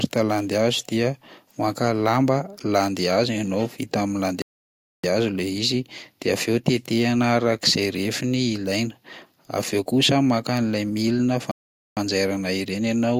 landihazo dia: maka lamba landihazo ianao, vita amin'ny landihazo lay izy de avy eo tetehana arak'izay refiny ilaina, avy eo kosa maka an'ilay milina fanjairana ireny ianao